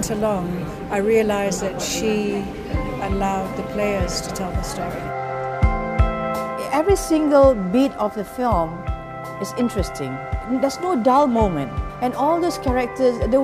along, I realized that she allowed the players to tell the story. Every single beat of the film is interesting. There's no dull moment. And all those characters, the